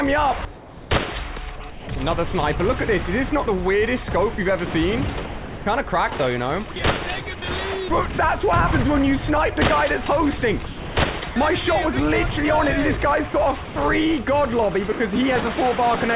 me up! Another sniper. Look at this. Is this not the weirdest scope you've ever seen? kind of cracked though, you know? Bro, that's what happens when you snipe the guy that's hosting. My shot was literally on it, and this guy's got a free god lobby because he has a four-bar